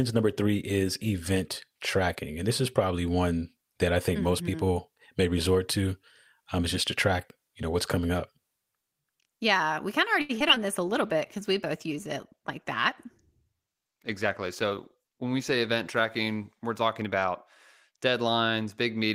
Lens number three is event tracking. And this is probably one that I think mm-hmm. most people may resort to um, is just to track, you know, what's coming up. Yeah, we kind of already hit on this a little bit because we both use it like that. Exactly. So when we say event tracking, we're talking about deadlines, big